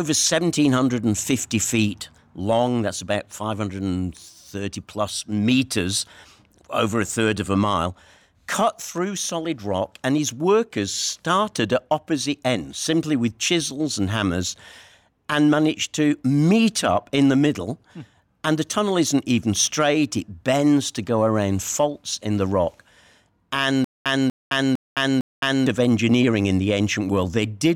1,750 feet long, that's about 530 plus meters, over a third of a mile. Cut through solid rock, and his workers started at opposite ends, simply with chisels and hammers and managed to meet up in the middle. And the tunnel isn't even straight, it bends to go around faults in the rock. And of engineering in the ancient world, they did